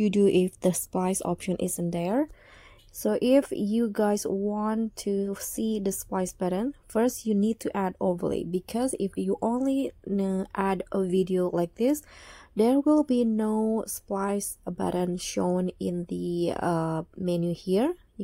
you do if the splice option isn't there? So if you guys want to see the splice button, first you need to add overlay because if you only add a video like this, there will be no splice button shown in the uh, menu here. You